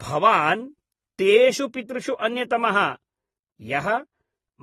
भवान् तेषु पितृषु अन्यतमः, यः